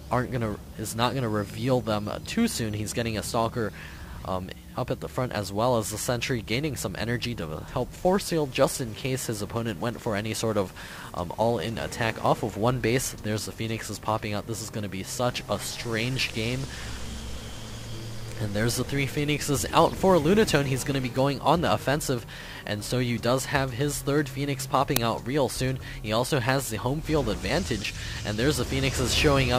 aren't gonna is not gonna reveal them uh, too soon. He's getting a stalker um, up at the front as well as the sentry gaining some energy to help force field just in case his opponent went for any sort of um, all-in attack off of one base. There's the Phoenixes popping out. This is going to be such a strange game and there's the three Phoenixes out for Lunatone. He's going to be going on the offensive. And Soyu does have his third Phoenix popping out real soon. He also has the home field advantage. And there's the Phoenixes showing up.